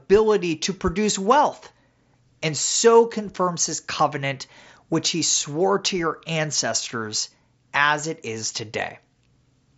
ability to produce wealth, and so confirms His covenant, which He swore to your ancestors as it is today.